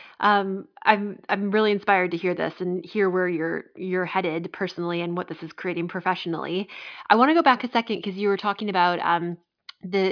um, I'm I'm really inspired to hear this and hear where you're you're headed personally and what this is creating professionally. I want to go back a second because you were talking about um, the